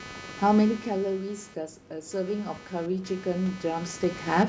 how many calories does a serving of Curry Chicken Drumstick have